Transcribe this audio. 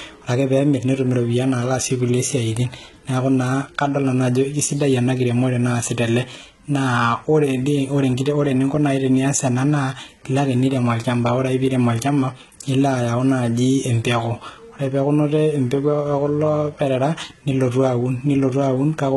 ore ake peemirr netum iropiani nalo aasie kulie siaitin neeku naa kadol nanu ajo kisidai ena kiremore naasita ele naa ore eni ore eninko naai teniyas ena naa ilo ake nirem olchamba ore ake piirem olchamba nilo ayau naaji empeku ore peeku inoto empeku ekulo perera nilotu aun nilotu aun kake